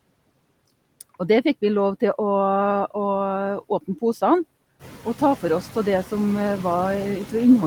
Og det fikk vi lov til, å å åpne posene og ta for oss tå det som var tå